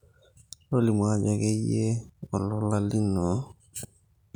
tolimu ajo keyie olola lino, olbene lotii peyie kisioki atum